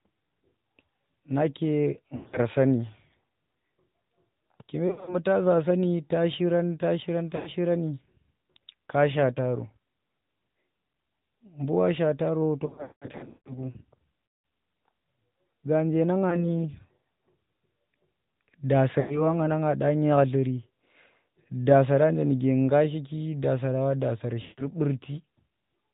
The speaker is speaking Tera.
nake ngar sani kume ba buta sa sani ta shirang ta shirani ka shaataro mbu wa shaata ro toka shaata ndukiku ganje nanga ni daasari nga dya khekliri daasari nuke nga shiki daasara burti,